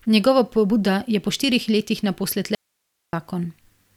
Njegova pobuda je po štirih letih naposled zakon.